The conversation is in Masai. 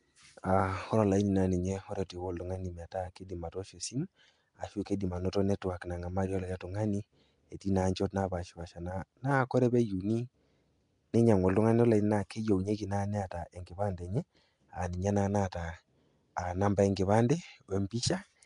Ore olaini naa ninye oretoki oltung'ani metaa keidim atoosho esimu ashu keidim anoto network nang'amarie likai tung'ani etii naa nchot napaashipaasha. Naa ore peeyieuni ninyang'u oltung'ani olaini naa keyeuni neata naa enkipande enye ninye naata nambai enkipande wempisha